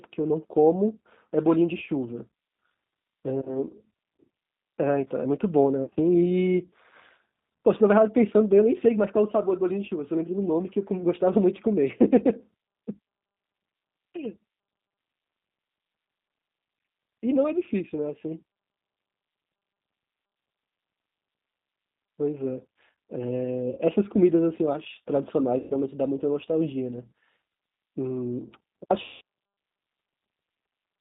que eu não como, é bolinho de chuva. É, então, é muito bom, né? Assim, e... Poxa, na verdade, pensando bem, eu nem sei mais qual é o sabor do bolinho de chuva. Só lembro do nome que eu com- gostava muito de comer. E não é difícil, né? Assim, pois é. É, Essas comidas, assim, eu acho, tradicionais, geralmente dá muita nostalgia, né? Hum, acho